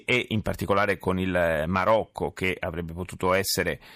e in particolare con il eh, Marocco che avrebbe potuto essere